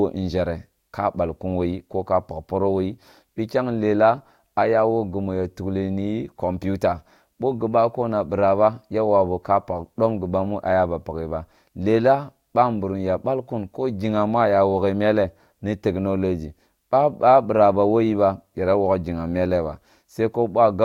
nʒereh ka balkun wohyi koka pakporoh woh yi bikyam lelah, ah ya woh gimi ya tuklini computer boh gibukona biraba yawwa domp gibemi ah ya ba pagheba lelah, babini ya balkun kjegham ma ya woghe mulleh ni technology ba ba biraba woyiba yira wak jegham melleba soko ba